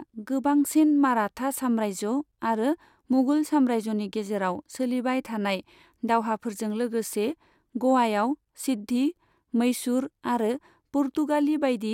गोबांसिन मराठा साम्राज्य आरो मुगल साम्राज्यनि गेजेराव सोलिबाय थानाय दावहाफोरजों लोगोसे ग'वायाव सिद्दी, मैसूर आरो पुर्तगाली बायदि